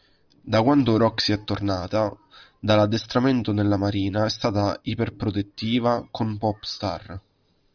Da quando Roxy è tornata dall'addestramento nella marina, è stata iperprotettiva con popstar.